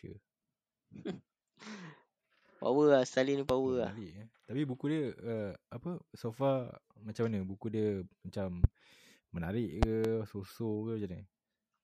Power lah Stalin ni power lah ya. Tapi buku dia uh, Apa So far Macam mana Buku dia Macam Menarik ke Soso ke macam ni